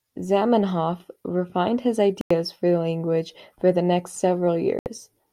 Zamenhof refined his ideas for the language for the next several years.